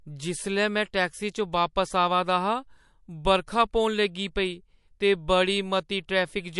जिसलै में टैक्सी च बापस आवा दा हा, बरखा पौन लगी पेई ते बड़ी मती ट्रैफिक